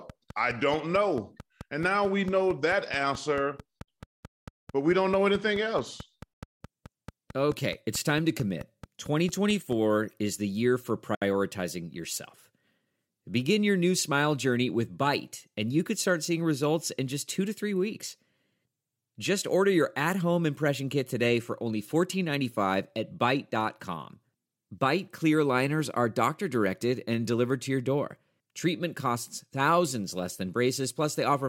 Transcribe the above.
I don't know. And now we know that answer, but we don't know anything else. Okay, it's time to commit. 2024 is the year for prioritizing yourself. Begin your new smile journey with Byte, and you could start seeing results in just two to three weeks. Just order your at home impression kit today for only $14.95 at Byte.com. Byte clear liners are doctor directed and delivered to your door. Treatment costs thousands less than braces. Plus, they offer